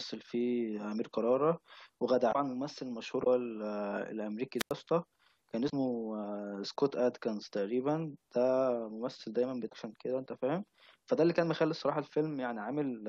فيه أمير كرارة وغادة ممثل مشهور هو ال- آه، الأمريكي اسطى كان اسمه آه، سكوت أدكنز تقريبا ده ممثل دايما أكشن كده أنت فاهم فده اللي كان مخلي الصراحة الفيلم يعني عامل